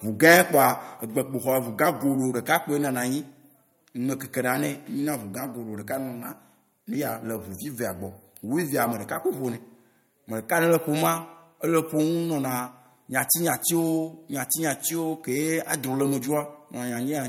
Ʋu gã ya kpoa, egbe kpoo xɔ-ʋu gã goɖo ɖeka kpoe nɔna anyi. Nume keke na nɛ, enyi na ʋu gã goɖo ɖeka nɔna nuya le ʋuvi vea gbɔ. Ʋu vi vea, ame ɖeka koe ƒo nae. Ame ɖeka yi ne le ƒoma, ele eƒom, nɔna nyatsi nyatsi wó, nyatsi nyatsi wó keye adro le eme dzroa,